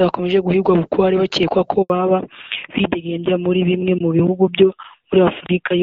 bakomeje guhigwa bukware biracyekwa ko baba bidegembya muri bimwe mu bihugu byo muri Afurika